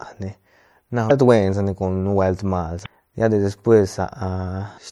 llane na nubuelt buen sane com nubuelt mal lla de despues